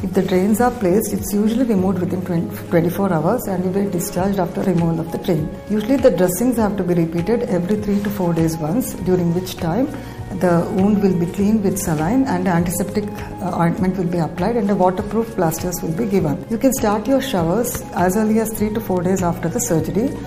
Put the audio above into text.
If the drains are placed, it's usually removed within 24 hours and will be discharged after removal of the drain. Usually the dressings have to be repeated every 3 to 4 days once during which which time the wound will be cleaned with saline and antiseptic uh, ointment will be applied and the waterproof plasters will be given. You can start your showers as early as 3 to 4 days after the surgery.